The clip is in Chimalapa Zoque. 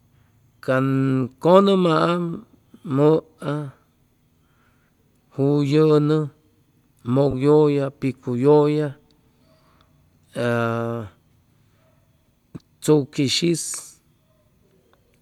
can cʉnʉmaam mʉa, jullʉnʉ, mʉkyʉlla, picu yʉlla, aaa tzuqui shis,